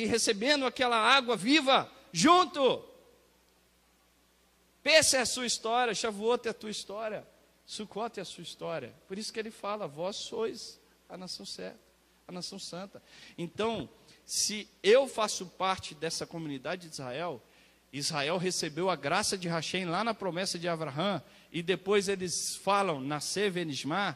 e recebendo aquela água viva junto. Peça é a sua história, Shavuot é a tua história, Sukkot é a sua história. Por isso que ele fala: vós sois a nação certa, a nação santa. Então, se eu faço parte dessa comunidade de Israel, Israel recebeu a graça de Hashem lá na promessa de Abraão, e depois eles falam, nascer Venismar.